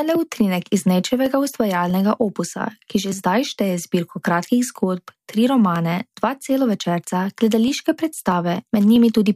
le utrinek iz Nejčevega ustvarjalnega opusa, ki že zdaj šteje zbirko kratkih zgodb, tri romane, dva celovečerca, gledališke predstave, med njimi tudi